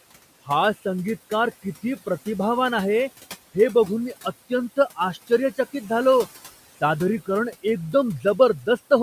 हा संगीतकार किती प्रतिभावान आहे हे बघून मी अत्यंत आश्चर्यचकित झालो. सादरीकरण एकदम जबरदस्त